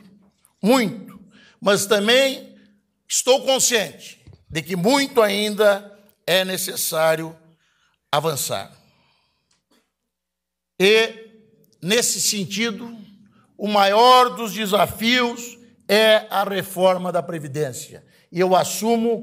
muito, mas também estou consciente de que muito ainda é necessário avançar. E nesse sentido, o maior dos desafios é a reforma da Previdência. E eu assumo